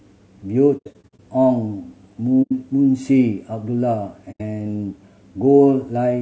Oon Munshi Abdullah and Goh Lay